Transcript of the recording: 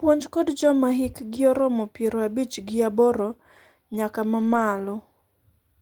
jopuonj kod joma hikgi oromo piero abich gi aboro nyaka ma malo.